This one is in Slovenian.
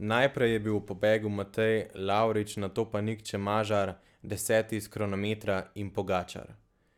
Najprej je bil v pobegu Matej Lavrič, nato pa Nik Čemažar, deseti iz kronometra, in Pogačar.